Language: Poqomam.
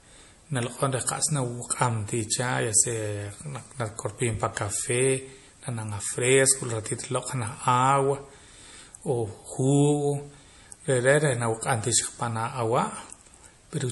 naloq'om reh qa'sa nawaq'am tii chaa ya sea nakorpiim pa acafé na'man afresco wila ratiro reh naloq' janaj agua o jugo re' re' reh nawaq'am tii cha panaa' awa' pero